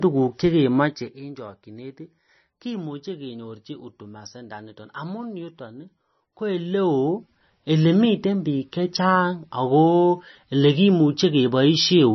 tuguk chekemoche en chokjinet kimuche kenyorji hutuma center nito amun yuton ii ko eleoo elemiten biik chechang ago elekimiche keboisien